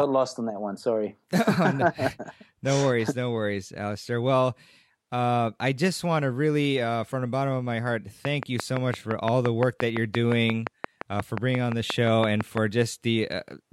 got lost on that one. Sorry. Oh, no, no, worries. No worries, Alistair. Well, uh, I just want to really, uh, from the bottom of my heart, thank you so much for all the work that you're doing uh, for being on the show and for just the uh,